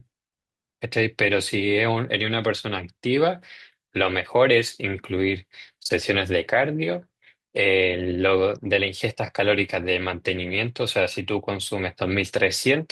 ¿cachai? Pero si es un- eres una persona activa, lo mejor es incluir sesiones de cardio, eh, lo de las ingestas calóricas de mantenimiento, o sea, si tú consumes dos mil trescientas